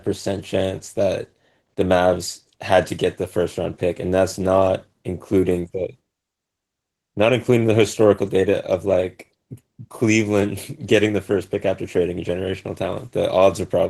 chance that the Mavs had to get the first round pick, and that's not including the not including the historical data of like Cleveland getting the first pick after trading a generational talent. The odds are